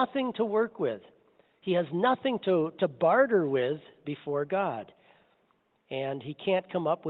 nothing to work with, he has nothing to, to barter with before God. And he can't come up